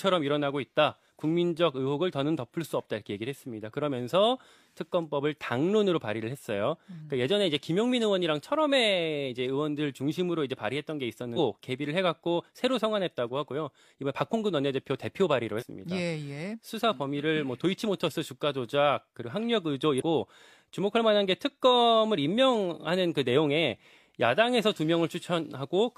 일어나고 있다. 국민적 의혹을 더는 덮을 수 없다 이렇게 얘기를 했습니다. 그러면서 특검법을 당론으로 발의를 했어요. 음. 그러니까 예전에 이제 김용민 의원이랑 철험의 이제 의원들 중심으로 이제 발의했던 게 있었는데 좁히고 개비를 해갖고 새로 성안했다고 하고요. 이번 박홍근 원내대표 대표 발의로 했습니다. 예, 예. 수사 범위를 뭐 도이치모터스 주가 조작 그리고 학력 의조 했고 주목할 만한 게 특검을 임명하는 그 내용에 야당에서 두 명을 추천하고